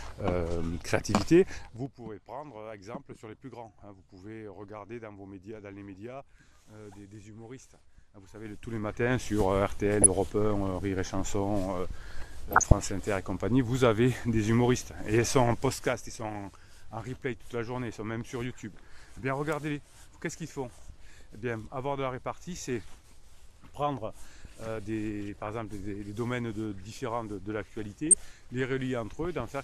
euh, créativité, vous pouvez prendre euh, exemple sur les plus grands. Hein, vous pouvez regarder dans vos médias, dans les médias, des, humoristes. Hein, vous savez, tous les matins sur RTL, Europe 1, Rire et Chanson, euh, France Inter et compagnie, vous avez des humoristes. Et ils sont en podcast, ils sont en, replay toute la journée, ils sont même sur YouTube. Eh bien, regardez-les. Qu'est-ce qu'ils font Eh bien, avoir de la répartie, c'est prendre euh, des, par exemple des, domaines de, différents de, l'actualité, les relier entre eux, d'en faire